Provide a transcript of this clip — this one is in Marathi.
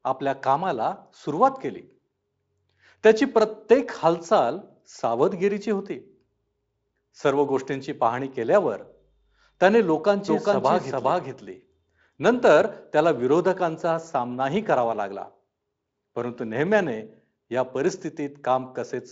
आपल्या कामाला सुरुवात केली त्याची प्रत्येक हालचाल सावधगिरीची होती सर्व गोष्टींची पाहणी केल्यावर त्याने लोकांची सभा घेतली नंतर त्याला विरोधकांचा सामनाही करावा लागला परंतु नेहम्याने या परिस्थितीत काम कसे